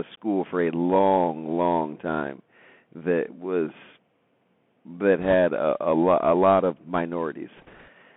a school for a long, long time that was that had a, a, lo, a lot of minorities.